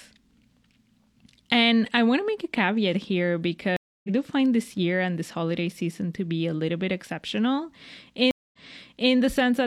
And I want to make a caveat here because do find this year and this holiday season to be a little bit exceptional in the sense that